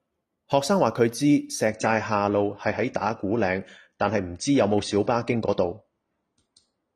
學生話佢知石寨下路係喺打鼓嶺，但係唔知有冇小巴經嗰度